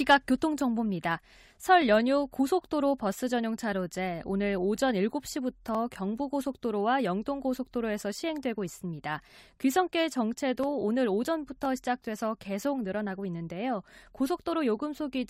시각 교통정보입니다. 설 연휴 고속도로 버스 전용 차로제 오늘 오전 7시부터 경부고속도로와 영동고속도로에서 시행되고 있습니다. 귀성길 정체도 오늘 오전부터 시작돼서 계속 늘어나고 있는데요. 고속도로 요금소